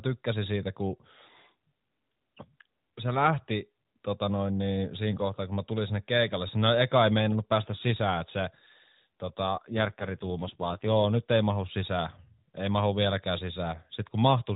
tykkäsin siitä, kun se lähti tota noin, niin siinä kohtaa, kun mä tulin sinne keikalle, sinne eka ei meinannut päästä sisään, että se tota, järkkäri tuumas vaan, että joo, nyt ei mahu sisään ei mahu vieläkään sisään. Sitten kun mahtu